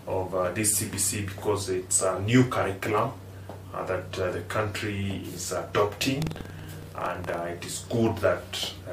of uh, this CBC because it's a new curriculum uh, that uh, the country is adopting, and uh, it is good that uh,